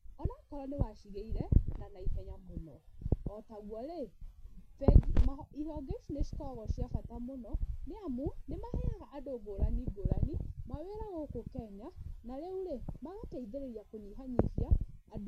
onakorwo nĩ wacirĩire na naihenya mũno, o taguo rĩ, bengi ihonge ici nĩ cikoragwo cia bata mũno, nĩ amu nĩ maheaga andũ ngũrani ngũrani mawĩraa gũkũ Kenya, na rĩu rĩ, magateithĩrĩria kũnyihanyihia andũ